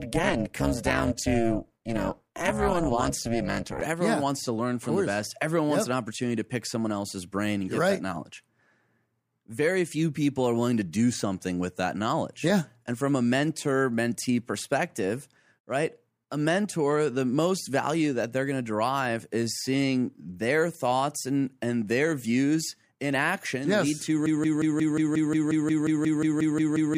again comes down to, you know, everyone wants to be mentored. Everyone yeah, wants to learn from the best. Everyone wants yep. an opportunity to pick someone else's brain and get right. that knowledge. Very few people are willing to do something with that knowledge. Yeah. And from a mentor mentee perspective, right? A mentor, the most value that they're going to derive is seeing their thoughts and, and their views in action yes. lead to